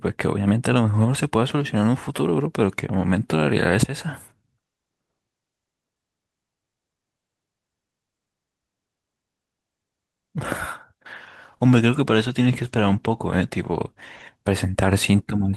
pues que obviamente a lo mejor se pueda solucionar en un futuro, bro, pero que de momento la realidad es esa. Hombre, creo que para eso tienes que esperar un poco, ¿eh? Tipo, presentar síntomas.